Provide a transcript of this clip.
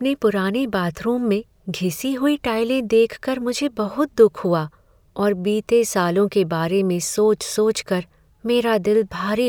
पुराने बाथरूम में घिसी हुई टाइलें देख कर मुझे बहुत दुख हुआ और बीते सालों के बारे में सोच सोच कर मेरा दिल भारी